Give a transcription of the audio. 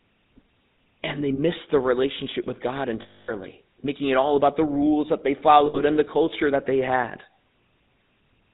And they missed the relationship with God entirely, making it all about the rules that they followed and the culture that they had